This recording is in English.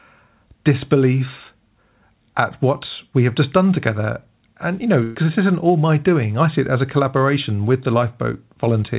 disbelief at what we have just done together. And, you know, because this isn't all my doing, I see it as a collaboration with the lifeboat volunteers.